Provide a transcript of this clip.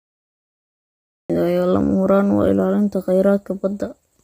ah ayaa lama huraan u ah ilaalinta kheyraadka badda.